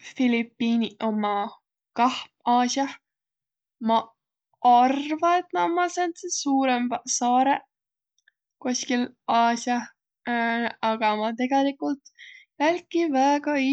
Filipiiniq ommaq kah Aasiah, maq arva, et naaq ommaq säändseq suurõmbaq saarõq koskil Aasiah, aga ma tegelikult jälki väega ei